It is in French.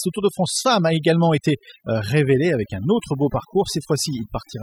Le Tour de France femme a également été euh, révélé avec un autre beau parcours. Cette fois-ci, il partira